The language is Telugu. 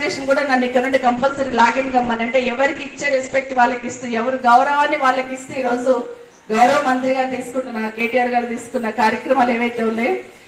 ఇనాగ్రేషన్ కూడా నన్ను ఇక్కడ నుండి కంపల్సరీ లాగిన్ కమ్మని అంటే ఎవరికి ఇచ్చే రెస్పెక్ట్ వాళ్ళకి ఇస్తూ ఎవరు గౌరవాన్ని వాళ్ళకి ఇస్తూ ఈరోజు గౌరవ మంత్రి గారు తీసుకుంటున్న కేటీఆర్ గారు తీసుకున్న కార్యక్రమాలు ఏవైతే ఉన్నాయో